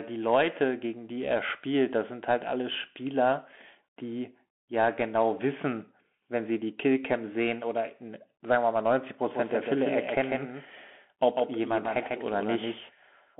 die Leute, gegen die er spielt, das sind halt alle Spieler, die ja genau wissen, wenn sie die Killcam sehen oder in, sagen wir mal, 90 Prozent der Fälle erkennen, ob jemand hackt oder nicht.